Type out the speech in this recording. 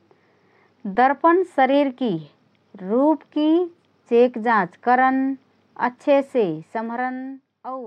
। दर्पन शरीरकी रूपकी चेक जाँच करन, अच्छेसे सम्हरन और